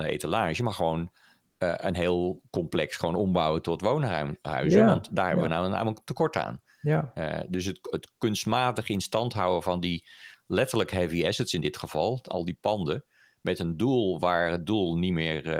de etalage, maar gewoon eh, een heel complex gewoon ombouwen tot woonhuizen. Want daar hebben we nou namelijk tekort aan. Ja. Eh, dus het, het kunstmatig in stand houden van die letterlijk heavy assets in dit geval, al die panden met een doel waar het doel niet meer